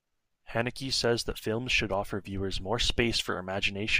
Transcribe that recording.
Haneke says that films should offer viewers more space for imagination